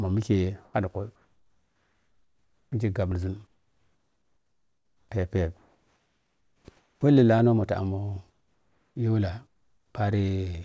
mike hadi kui mike gapizun phep phep folle laano mota ammo yola paari